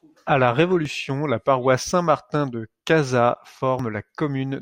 À la Révolution, la paroisse Saint-Martin de Cazats forme la commune